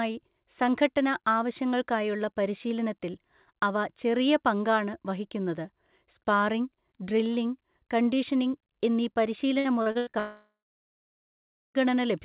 സംഘട്ടന ആവശ്യങ്ങൾക്കായുള്ള പരിശീലനത്തിൽ അവ ചെറിയ പങ്കാണ് വഹിക്കുന്നത്, സ്പാറിംഗ്, ഡ്രില്ലിംഗ്, കണ്ടീഷനിംഗ് എന്നീ പരിശീലനമുറകൾക്കാണ് മുൻഗണന